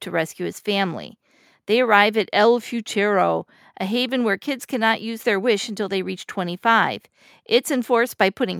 to rescue his family. They arrive at El Futuro, a haven where kids cannot use their wish until they reach 25. It's enforced by putting